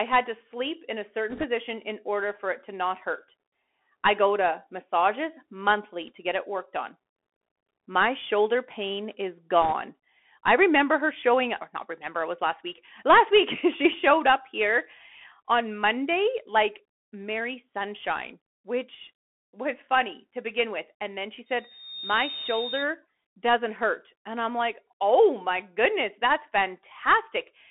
had to sleep in a certain position in order for it to not hurt. I go to massages monthly to get it worked on. My shoulder pain is gone. I remember her showing up, not remember, it was last week. Last week, she showed up here on Monday like Mary Sunshine, which was funny to begin with. And then she said, My shoulder doesn't hurt. And I'm like, Oh my goodness, that's fantastic.